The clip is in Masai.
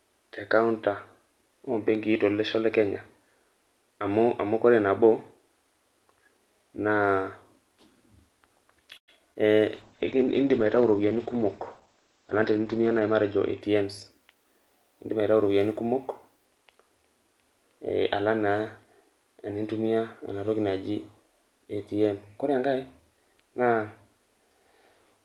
te ncounter oo mbenkii to losho le kenya amuu ore nabo naa ee ndim aitayu iropiyiani kumok alang tinintumia ntokitin naaji matejo ATM ndim aitayu iropiyiani kumok alang naa tenintuya ntokin naaijo ATMs .Ore enkae